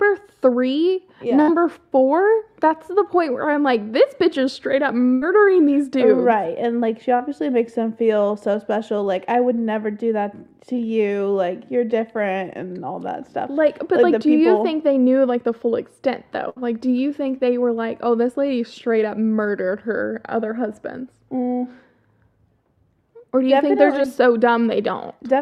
three, yeah. number four, that's the point where I'm like, this bitch is straight up murdering these uh, dudes, right? And like, she obviously makes them feel so special. Like, I would never do that to you. Like, you're different and all that stuff. Like, but like, like do people... you think they knew like the full extent though? Like, do you think they were like, oh, this lady straight up murdered her other husbands? Mm. Or do you definitely, think they're just so dumb they don't?